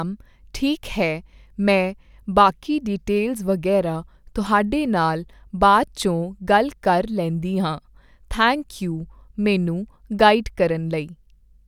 ਠੀਕ ਹੈ ਮੈਂ ਬਾਕੀ ਡੀਟੇਲਜ ਵਗ਼ੈਰਾ ਤੁਹਾਡੇ ਨਾਲ਼ ਬਾਅਦ 'ਚੋ ਗੱਲ ਕਰ ਲੈਂਦੀ ਆ ਥੈਂਕ ਯੂ ਮੈੈਨੂੰ ਗਾਈਡ ਕਰਨ ਲਈ